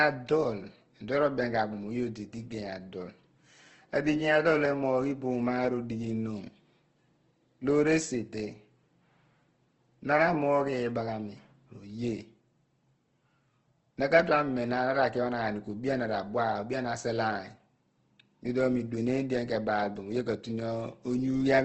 adul iduon ro bem ghen bo mo oye odi digey adol adigey odol emoogh iboom maar odighinom loor esidi na re moogh ibaghami ro oye na ko/tue amine na re oki onaau ku obr ana ra dua odi ana reseleghaany yough ghen mo iduon mo iduenela dien ke baal bo mo oye ka tu m onyuughi ami